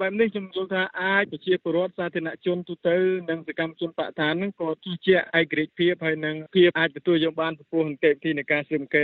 បែបនេះខ្ញុំយល់ថាអាចប្រជាពលរដ្ឋសាធារណជនទូទៅនិងសកម្មជនបកឋាននឹងក៏ជឿជាក់ឯករាជ្យភាពហើយនឹងភាពអាចទទួលយកបានចំពោះនីតិវិធីនៃការស៊ើបអង្កេ